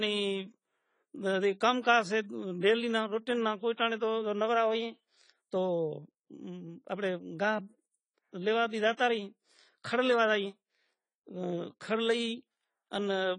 نی ارے کام کار سے ڈیلی نا روٹین نا۔ کوئی داڑے تو نوڑا ہوئیے تو اپڑے گاب لیوا بھی جاتا رہیئے۔ کھڑ لیوا جائیے۔ اں کھڑ لئی انا